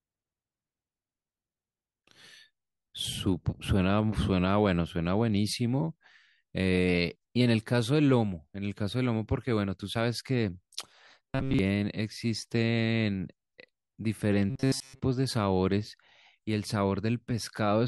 Supo- suena, suena bueno, suena buenísimo. Eh, y en el caso del lomo, en el caso del lomo, porque bueno, tú sabes que también existen diferentes tipos de sabores y el sabor del pescado